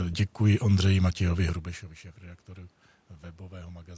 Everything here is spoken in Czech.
děkuji Ondřeji Matějovi Hrubešovi, šéf-redaktoru webového magazínu